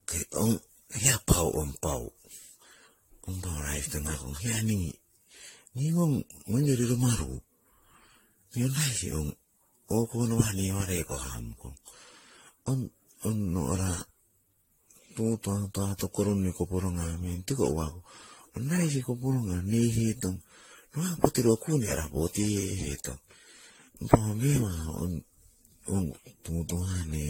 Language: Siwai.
Okei ong hiya ong paau ong raisi tangakong, hiya ningii nii ngong ngongyori rumaru nii ong raisi ong o'konowah newareiko hamukong, ong ong no'ra tuu tuhatuhah toku runni koporogahmeng, tiko uwako, ong raisi koporongah neihetong ro ho poti kuni arapotoye'hetong. Impa ho mewa ho ong, tuu tuhah